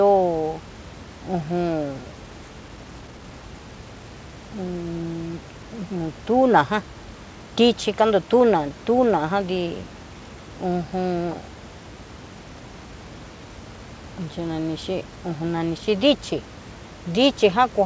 yo'o uj hu no tuna jan tichí kando tuna tuna jan nrí ho jon ichi nani xhí nani xhí dichí jan